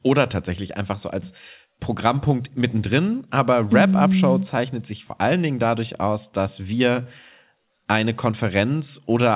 oder tatsächlich einfach so als Programmpunkt mittendrin. Aber Wrap-Up-Show mhm. zeichnet sich vor allen Dingen dadurch aus, dass wir eine Konferenz oder